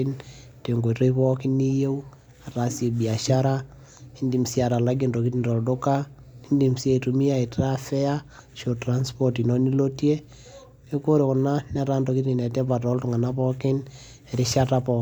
tenkoitoi pookin niyieu ataasie biashara, idim sii atalike intokitin tolduka. idim sii aitumia aitaa fare ashu aa transport ino nilotie, neeku ore kuna netaa ntokitin etipat tooltunganak pookin erishata